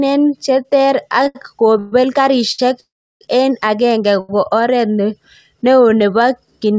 cheter ak kopel garishek en agenge ko oret ne o nepo